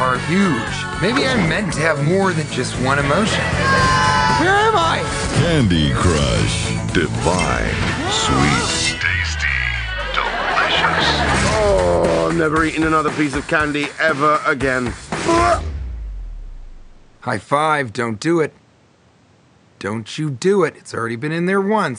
are huge. Maybe I'm meant to have more than just one emotion. Where am I? Candy Crush. Divine. Sweet. never eating another piece of candy ever again. High five, don't do it. Don't you do it. It's already been in there once.